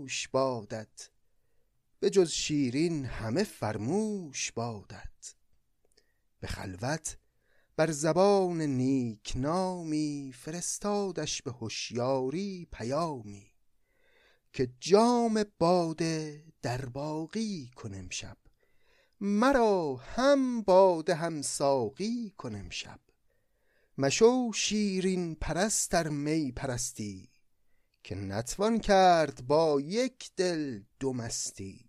بادت به جز شیرین همه فرموش بادت به خلوت بر زبان نیکنامی فرستادش به هوشیاری پیامی که جام باده در باقی کنم شب، مرا هم باده هم ساقی کنم شب. مشو شیرین پرست در می پرستی که نتوان کرد با یک دل دو مستی